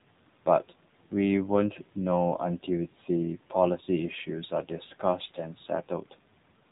but we won't know until the policy issues are discussed and settled